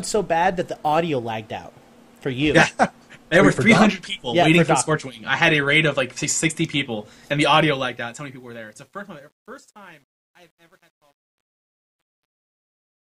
so bad that the audio lagged out for you. Yeah. There were 300 people yeah, waiting for, for Scorchwing. I had a rate of like 60 people, and the audio lagged out. How many people were there. It's the first time, first time I have ever had problems with Scorchwing. I've never gone down